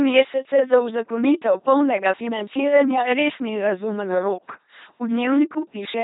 mesece za uzakonitev polnega financiranja res ni razumen rok, v Dnevniku piše